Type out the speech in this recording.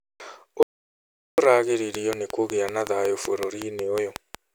ũragiririo nĩ kũgĩa na thayũ bũrũri-inĩ ũyũ.